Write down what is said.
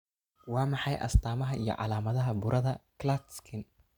Waa maxay astamaha iyo calaamadaha burada Klatskin?